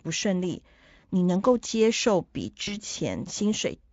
不顺利，你能够接受比之前薪水